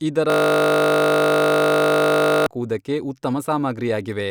ಇದರ ಹಾಕುವುದಕ್ಕೆ ಉತ್ತಮ ಸಾಮಗ್ರಿಯಾಗಿವೆ.